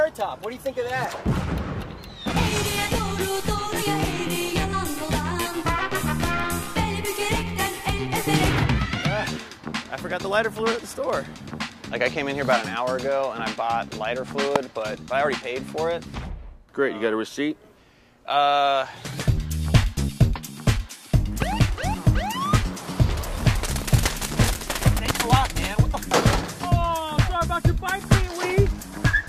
Top. What do you think of that? Ah, I forgot the lighter fluid at the store. Like I came in here about an hour ago and I bought lighter fluid, but I already paid for it. Great, you got a receipt? Thanks a lot, man. What the fuck? Oh, sorry about your bike,